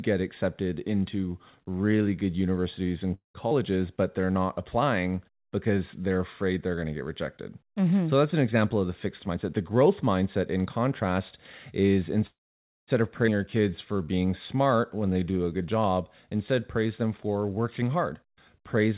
get accepted into really good universities and colleges, but they're not applying because they're afraid they're going to get rejected. Mm-hmm. So that's an example of the fixed mindset. The growth mindset, in contrast, is instead of praising your kids for being smart when they do a good job, instead praise them for working hard praise